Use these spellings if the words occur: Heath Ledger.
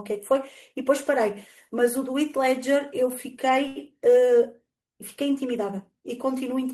o que é que foi, e depois parei. Mas o do Heath Ledger, eu fiquei, eh, fiquei intimidada e continuo